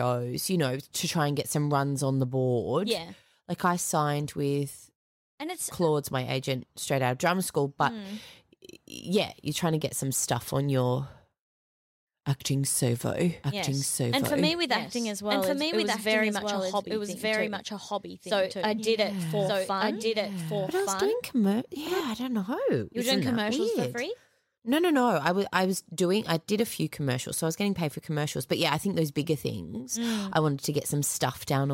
shows, you know, to try and get some runs on the board. Yeah. Like I signed with and it's Claude's my agent straight out of drama school, but mm. yeah, you're trying to get some stuff on your acting servo. Yes. And for me with acting as well, it, it was very much a hobby thing too. So I did yeah. it for fun. But I was doing commercial. Yeah, I don't know. You were doing commercials for free? No, no, no. I was I was doing I did a few commercials, so I was getting paid for commercials. But yeah, I think those bigger things. Mm. I wanted to get some stuff down on